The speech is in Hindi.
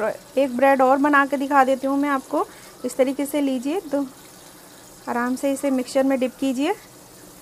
एक ब्रेड और बना के दिखा देती हूँ मैं आपको इस तरीके से लीजिए तो आराम से इसे मिक्सचर में डिप कीजिए